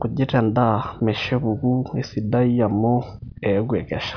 nkujit endaa meisho epuku esidai amu eeku ekesha